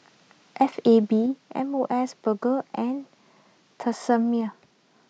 F A B M O S Burger and Tresemme